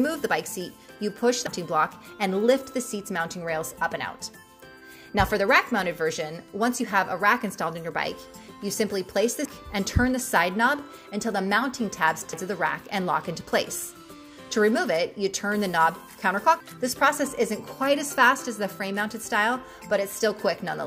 remove the bike seat, you push the mounting block and lift the seat's mounting rails up and out. Now for the rack mounted version, once you have a rack installed on your bike, you simply place the and turn the side knob until the mounting tabs sides of the rack and lock into place. To remove it, you turn the knob counterclockwise. This process isn't quite as fast as the frame mounted style, but it's still quick